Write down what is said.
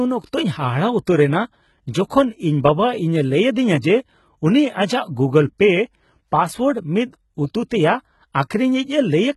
ᱩᱱ ᱚᱠᱛᱚᱧ ᱦᱟᱦᱟᱲᱟ ᱩᱛᱟᱹᱨ ᱮᱱᱟ ᱡᱚᱠᱷᱚᱱ ᱤᱧ ᱵᱟᱵᱟ ᱤᱧ ᱮ ᱞᱟᱹᱭ ᱟᱹᱫᱤᱧᱟ ᱡᱮ ᱩᱱᱤ ᱟᱡᱟᱜ ᱜᱩᱜᱩᱞ ᱯᱮ ᱯᱟᱥᱳᱣᱟᱨᱰ ᱢᱤᱫ ᱩᱛᱩᱛᱮᱭᱟᱜ ᱟᱠᱷᱨᱤᱧᱤᱡᱼᱮ ᱞᱟᱹᱭ